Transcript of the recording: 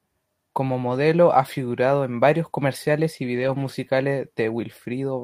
Como modelo ha figurado en varios comerciales y vídeos musicales de Wilfrido